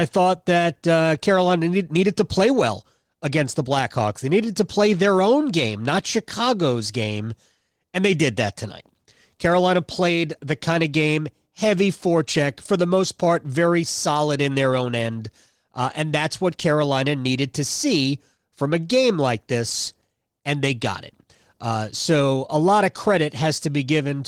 thought that Carolina need, needed to play well against the Blackhawks. They needed to play their own game, not Chicago's game, and they did that tonight. Carolina played the kind of game heavy forecheck, for the most part, very solid in their own end. Uh, and that's what Carolina needed to see from a game like this, and they got it. Uh, so a lot of credit has to be given